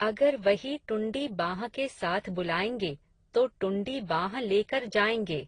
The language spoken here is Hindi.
अगर वही टुंडी बाँह के साथ बुलायेंगे, तो टुंडी बाँह लेकर जायेंगे